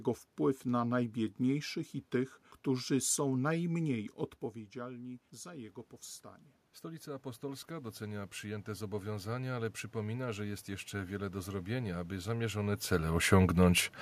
wpływ na najbiedniejszych i tych, którzy są najmniej odpowiedzialni za jego powstanie. Stolica Apostolska docenia przyjęte zobowiązania, ale przypomina, że jest jeszcze wiele do zrobienia, aby zamierzone cele osiągnąć.